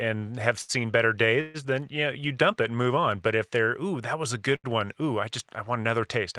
and have seen better days, then you know, you dump it and move on. But if they're ooh, that was a good one. Ooh, I just I want another taste.